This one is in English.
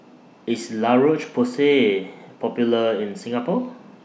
IS La Roche Porsay Popular in Singapore